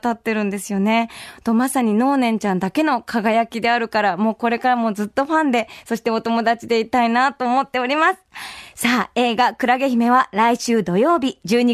立ってるんですよね。と、まさにのうねんちゃんだけの輝きであるから、もうこれからもずっとファンで、そしてお友達でいたいなと思っております。さあ、映画、クラゲ姫は来週土曜日、12